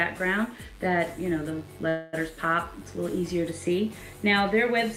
background that, you know, the letters pop, it's a little easier to see. Now their